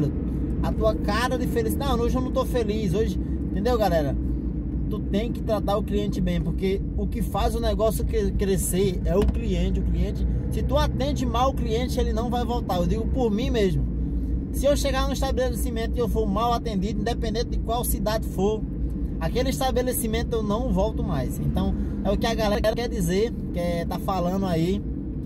A tua cara de felicidade, não, hoje eu não tô feliz, hoje, entendeu, galera? Tu tem que tratar o cliente bem, porque o que faz o negócio crescer é o cliente. O cliente, se tu atende mal o cliente, ele não vai voltar. Eu digo por mim mesmo. Se eu chegar num estabelecimento e eu for mal atendido, independente de qual cidade for, aquele estabelecimento eu não volto mais. Então, é o que a galera quer dizer, quer tá falando aí